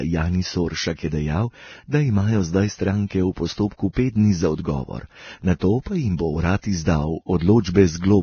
Jani Soršak je dejal, da imajo zdaj stranke v postopku pet dni za odgovor, nato pa jim bo urad izdal odločbe z